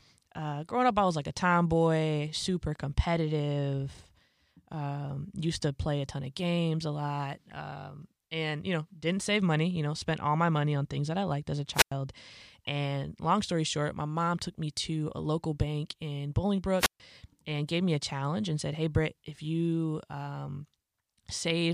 Uh, growing up, I was like a tomboy, super competitive um, used to play a ton of games a lot. Um, and, you know, didn't save money, you know, spent all my money on things that I liked as a child. And long story short, my mom took me to a local bank in Bolingbrook and gave me a challenge and said, hey, Britt, if you, um, save